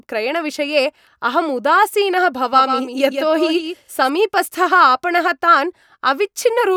क्रयणविषये, अहम् उदासीनः भवामि यतो हि समीपस्थः आपणः तान् अविच्छिन्नरूपेण